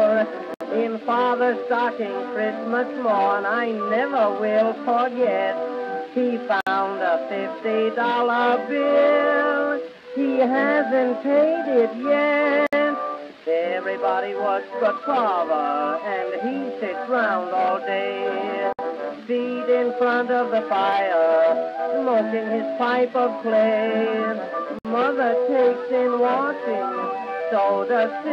In father's stocking Christmas morn, I never will forget. He found a fifty dollar bill, he hasn't paid it yet. Everybody was but father, and he sits round all day feet in front of the fire, smoking his pipe of clay. Mother takes in washing, so does